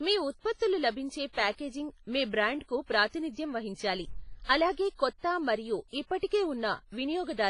మీ ఉత్పత్తులు లభించే ప్యాకేజింగ్ మీ బ్రాండ్కు ప్రాతినిధ్యం వహించాలి, అలాగే కొత్త మరియు ఇప్పటికే ఉన్న వినియోగదారులను